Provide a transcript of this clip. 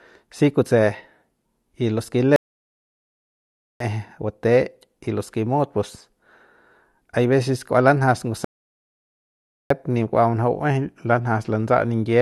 si kutse y los ke let l'eje buteik y los ke mut pus hay veces kua lanjas ngusaung nip kua manaju'u uejeil lanjas lantsa'au niyie